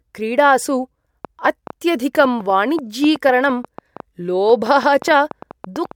अत्यधिकं वाणिज्यीकरणं लोभः च